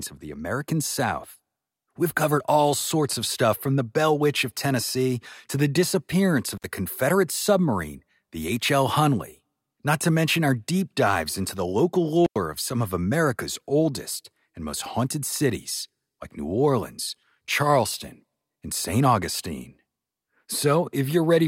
of the American South. We've covered all sorts of stuff from the Bell Witch of Tennessee to the disappearance of the Confederate submarine, the H.L. Hunley, not to mention our deep dives into the local lore of some of America's oldest and most haunted cities, like New Orleans, Charleston, in St. Augustine. So, if you're ready